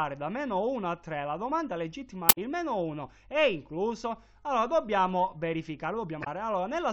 da meno 1 a 3, la domanda legittima il meno 1 è incluso? Allora, dobbiamo verificare, dobbiamo Allora, nella